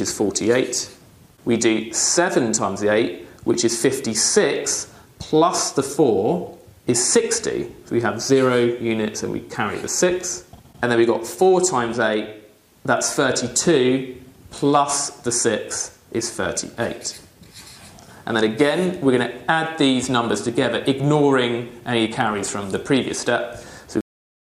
is 48. We do 7 times the 8, which is 56, plus the 4 is 60. So we have 0 units and we carry the 6. And then we've got 4 times 8, that's 32, plus the 6 is 38. And then again, we're going to add these numbers together, ignoring any carries from the previous step. So we've